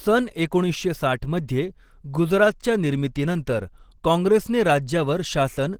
सन एकोणीसशे साठ मध्ये गुजरातच्या निर्मितीनंतर काँग्रेसने राज्यावर शासन